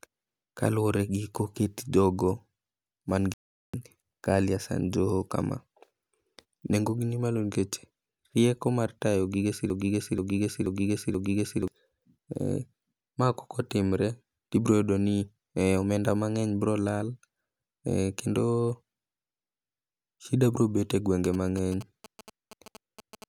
kaluore gi koket jogo manigi ka Ali Hassan Joho kama. Nengo gi mali nyikech rieko mar tayo gige sirikal ma kokotimre tibiro yudoni omenda mang'eny biro lal kendo shida biro bet e gwenge mang'eny,